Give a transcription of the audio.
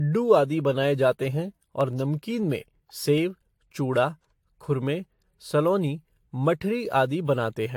लड्डू आदि बनाए जाते हैं और नमकीन में सेव, चूड़ा, खुरमे, सलोनी, मठरी आदि बन बनाते